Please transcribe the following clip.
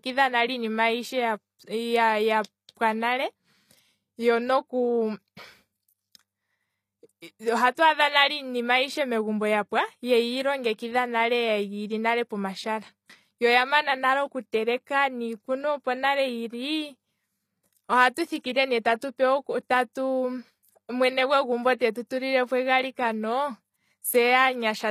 nale iinima ayishe ya- ya- ya pwa, yo noku ohatu adha nale iinima ayishe megumbo yapwa nale yeyi longekidha yili nale pomashala, yo oyamana nale oku teleka niikunwa opo nale yili, ohatu thikile ne tatu pewa, tatu mwene gwegumbo tetu tulileko egalikano, se aanyasha